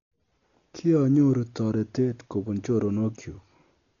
Kianyoruu toreteet kobun chorok chuuk